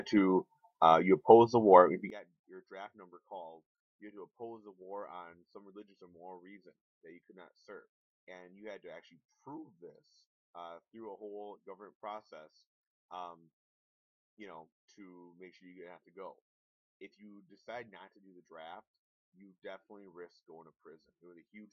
to uh, you oppose the war if you got your draft number called. You had to oppose the war on some religious or moral reason that you could not serve, and you had to actually prove this uh, through a whole government process. Um, you know, to make sure you have to go. If you decide not to do the draft, you definitely risk going to prison. It was a huge